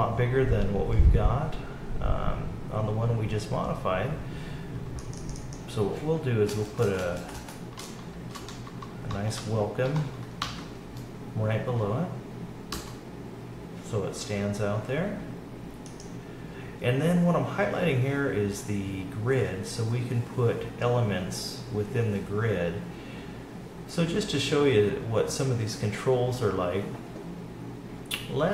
lot bigger than what we've got um, on the one we just modified. So what we'll do is we'll put a a nice welcome right below it so it stands out there. And then what I'm highlighting here is the grid, so we can put elements within the grid. So just to show you what some of these controls are like, let's